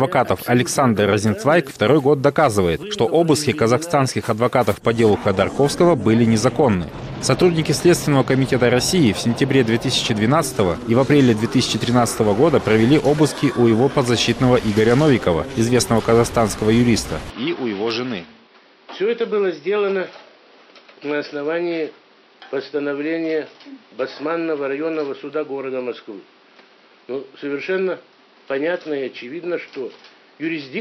адвокатов Александр Розенцвайк второй год доказывает, что обыски казахстанских адвокатов по делу Ходорковского были незаконны. Сотрудники Следственного комитета России в сентябре 2012 и в апреле 2013 года провели обыски у его подзащитного Игоря Новикова, известного казахстанского юриста, и у его жены. Все это было сделано на основании постановления Басманного районного суда города Москвы. Ну, совершенно понятно и очевидно, что юрисдикция